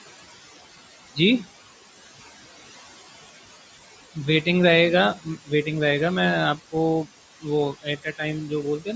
जी waiting रहेगा waiting रहेगा मैं आपको वो एट अ टाइम जो बोलते हैं